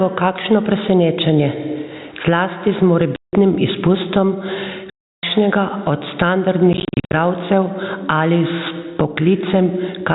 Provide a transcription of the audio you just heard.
bo kakšno presenečenje, zlasti z morebitnim izpustom kakšnega od standardnih igralcev, ali z vpoklicem